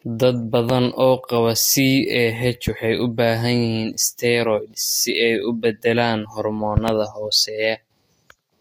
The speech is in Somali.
Dad badan oo qaba CAH waxay u baahan yihiin steroids si ay u beddelaan hormoonnada hooseeya.